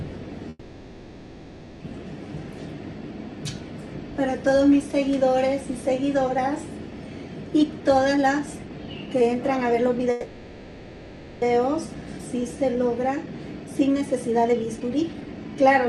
Para todos mis seguidores y seguidoras, y todas las que entran a ver los videos si se logra sin necesidad de bisturí. Claro,